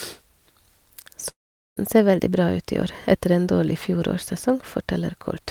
- ser veldig bra ut i år ,etter en dårlig fjorårssesong, forteller